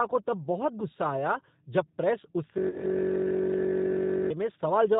को तब बहुत गुस्सा आया जब प्रेस उससे में सवाल जवाब